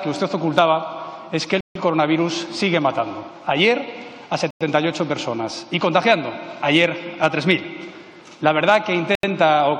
que usted ocultaba es que el coronavirus sigue matando. Ayer a 78 personas y contagiando ayer a 3.000. La verdad que intenta